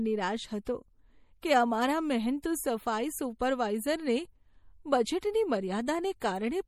નિરાશ હતો કે અમારા મહેનતુ સફાઈ સુપરવાઇઝરને બજેટની મર્યાદાને કારણે